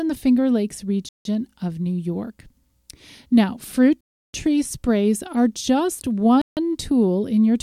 in the Finger Lakes region of New York. Now, fruit tree sprays are just one tool in your